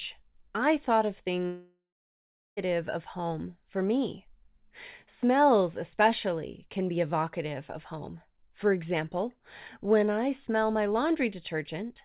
I thought of things evocative of home for me. Smells, especially, can be evocative of home. For example, when I smell my laundry detergent,